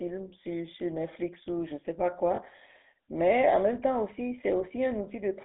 film sur, sur Netflix ou je sais pas quoi. Mais en même temps aussi, c'est aussi un outil de